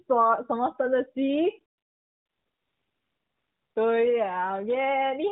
说什么生的鸡？对了耶，厉